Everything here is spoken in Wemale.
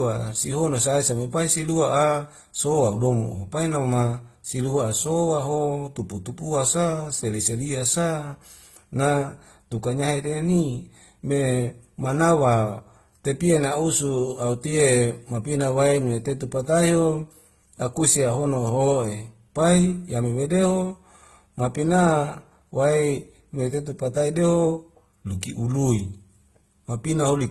sihono sae sae mai pai silua a soak domo mapainanama silua so waho tupu tupu wa sa seli selia sa na tukanya hedeni me manawa tepie na usu autie mapina wai nuwetetu patai o akuse ahono waho'e pai yami medeho mapina wai meteto patai deho miki ului mapina huli